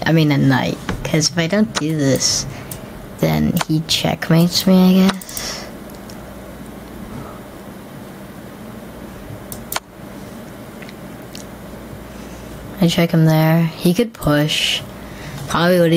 I mean a knight. Because if I don't do this, then he checkmates me, I guess. I check him there. He could push. Probably what